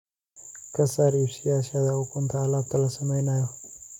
ka saar iibsashada ukunta alaabta la samaynayo